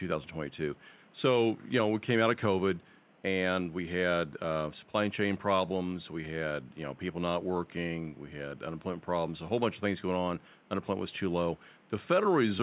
2022. So you know we came out of COVID and we had uh, supply chain problems. We had you know people not working. We had unemployment problems. A whole bunch of things going on. Unemployment was too low. The Federal